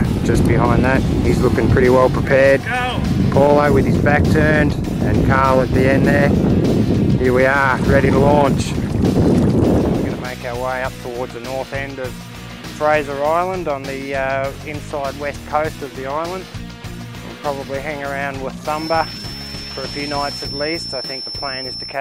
just behind that, he's looking pretty well prepared. Paulo with his back turned, and Carl at the end there. Here we are, ready to launch. We're going to make our way up towards the north end of Fraser Island on the uh, inside west coast of the island. We'll probably hang around with Thumba for a few nights at least. I think the plan is to